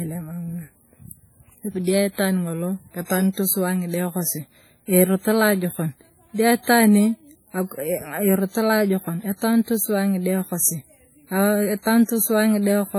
tolema ebidii aiteaan ng'oloo etanutu suwaa ng'idae kori erot aloajokom kidie aitwaani aku erot aloajokon etwanoto suwa ng'idae kosi etwantu suwaa ng'idae